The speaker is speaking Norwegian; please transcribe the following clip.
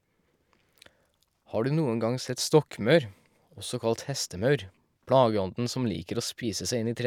Har du noen gang sett stokkmaur, også kalt hestemaur, plageånden som liker å spise seg inn i